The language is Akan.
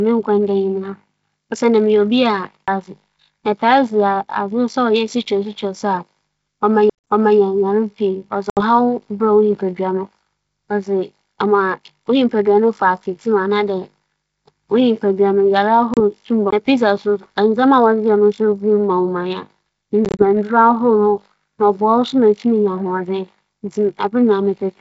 me nkwa nda nyinaa a, nna ͻno me yamu na ͻbetsim na mbom atafer atafer dze a ͻyɛ dɛw dze, ͻno mebɛpɛ kyɛn ͻno koraa siantsir nye dɛ ͻwͻ mu dɛ esikyire wͻ mu dze naaso mobotum ama wͻdze nduaba nduaba ayɛ a memmfa esikyire